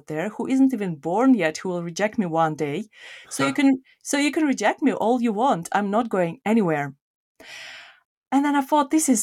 there who isn't even born yet who will reject me one day so you can so you can reject me all you want i'm not going anywhere and then i thought this is